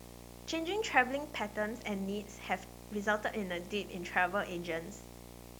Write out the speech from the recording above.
changing travelling patterns and needs have resulted in a dip in travel agents